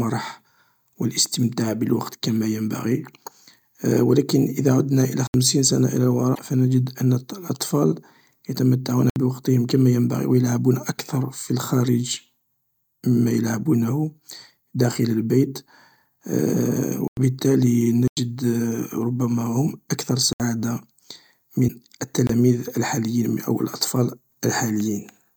المرح و الاستمتاع بالوقت كما ينبغي و لكن اذا عدنا الى خمسين سنة الى الوراء فنجد أن الأطفال يتمتعون بوقتهم كما ينبغي و يلعبون أكثر في الخارج ما يلعبونه داخل البيت و بالتالي نجد ربما هم أكثر سعادة من التلاميذ الحاليين أو الأطفال الحاليين.